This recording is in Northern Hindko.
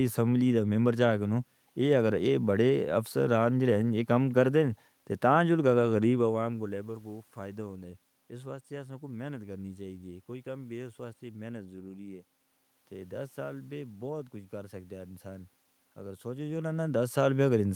سمبلی دا ممبر چاہیے گنو، یہ اگر یہ بڑے افسران جو رہیں، یہ کام کر دیں، تو تاں جڑک گربی عوام کو لیبر کو فائدہ ہوندے، اس واسطے ہمیں کو محنت کرنی چاہیے، کوئی کام بھی اس واسطے محنت ضروری ہے، تو دس سال بے بہت کچھ کر سکتے ہیں انسان، اگر سوچے جونا نا دس سال بے اگر